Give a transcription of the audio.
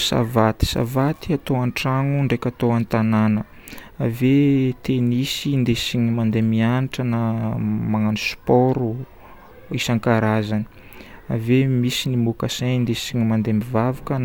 savaty atao an-tragno ndraiky atao an-tanagna. Ave tennis indesigna mandeha mianatra na magnano sport isankarazany. Ave misy ny mocassin indesigna mandeha mivavaka